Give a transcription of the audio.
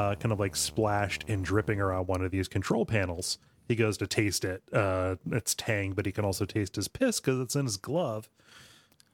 uh, kind of like splashed and dripping around one of these control panels. He goes to taste it. Uh, it's Tang, but he can also taste his piss because it's in his glove.